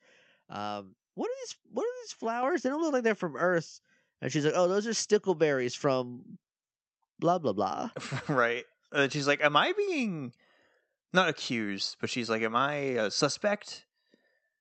Um, what are these? What are these flowers? They don't look like they're from Earth. And she's like, "Oh, those are stickleberries from blah blah blah." right. she's like, "Am I being not accused?" But she's like, "Am I a uh, suspect?"